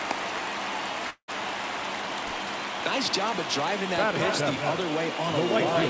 Nice job of driving that pitch the other way on a line.